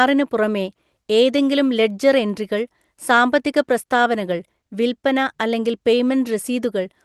പുറമേ, ഏതെങ്കിലും ലെഡ്ജർ എൻട്രികൾ, സാമ്പത്തിക പ്രസ്താവനകൾ, വിൽപ്പന അല്ലെങ്കിൽ പേയ്മെന്റ് രസീതുകൾ,